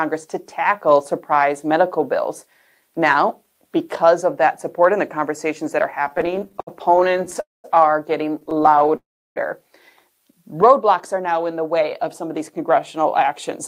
Congress to tackle surprise medical bills. Now, because of that support and the conversations that are happening, opponents are getting louder. Roadblocks are now in the way of some of these congressional actions,